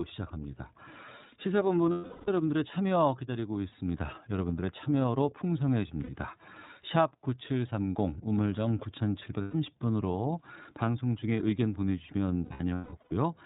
시작합니다. 시사본부는 여러분들의 참여 기다리고 있습니다. 여러분들의 참여로 풍성해집니다. 샵9730 우물정 9730번으로 방송 중에 의견 보내주시면 반영하고요.